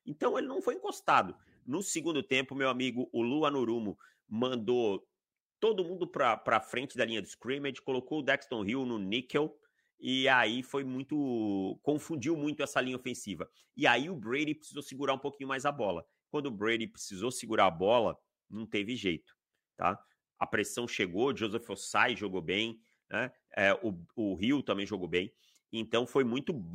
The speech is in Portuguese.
Então ele não foi encostado. No segundo tempo, meu amigo, o Lua Norumo mandou todo mundo para frente da linha de scrimmage, colocou o Dexton Hill no níquel, e aí foi muito. confundiu muito essa linha ofensiva. E aí o Brady precisou segurar um pouquinho mais a bola. Quando o Brady precisou segurar a bola, não teve jeito, tá? A pressão chegou, Joseph Osai jogou bem, né? É, o, o Rio também jogou bem. Então foi muito bom